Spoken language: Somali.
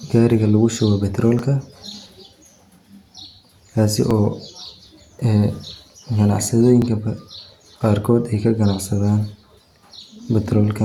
gaariga lagu shubo petrol-ka waa meel gaar ah oo ku taalla dhinaca dambe ama dhinaca dhinac ka mid ah